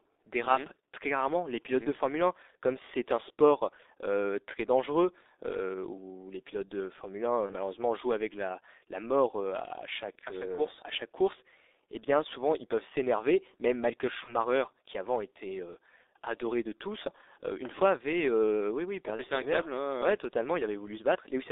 dérapent mhm. très rarement. Les pilotes de mhm. Formule 1, comme c'est un sport euh, très dangereux, euh, où les pilotes de Formule 1 euh, malheureusement jouent avec la, la mort à chaque, course, et eh bien souvent ils peuvent s'énerver. Même Michael Schumacher, qui avant était adoré de tous, une ah. fois avait, oui oui, un câble. totalement, il avait voulu se battre. Lewis